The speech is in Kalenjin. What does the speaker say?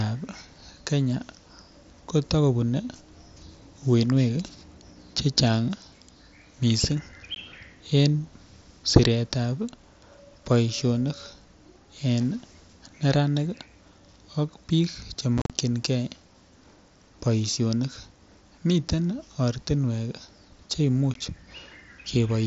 kenya kotokobune uinwek chechang missing en siretab boisionik en neranik ak biik chemokyingee boisionik, miten ortinwek cheimuch keboisien